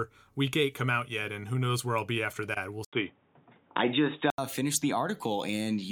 week eight come out yet, and who knows where I'll be after that. We'll see. I just uh, finished the article, and